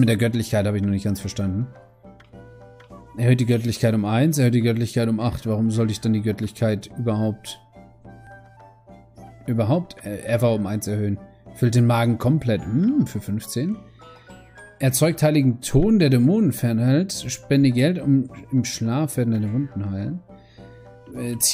mit der Göttlichkeit habe ich noch nicht ganz verstanden. Erhöht die Göttlichkeit um 1, erhöht die Göttlichkeit um 8. Warum sollte ich dann die Göttlichkeit überhaupt... Überhaupt? Äh, er war um 1 erhöhen. Füllt den Magen komplett. Hm, für 15. Erzeugt heiligen Ton, der Dämonen fernhält. Spende Geld, um im Schlaf werdende Wunden heilen. Äh,